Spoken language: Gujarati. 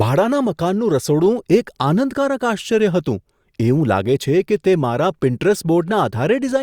ભાડાના મકાનનું રસોડું એક આનંદકારક આશ્ચર્ય હતું એવું લાગે છે કે તે મારા પિન્ટરસ્ટ બોર્ડના આધારે ડિઝાઈન